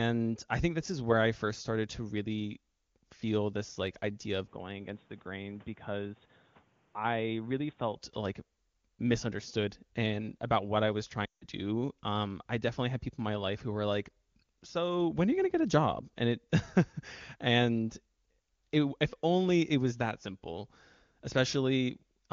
and I think this is where I first started to really feel this like idea of going against the grain because I really felt like misunderstood and about what I was trying do. Um, I definitely had people in my life who were like, so when are you going to get a job? And it, and it, if only it was that simple. Especially,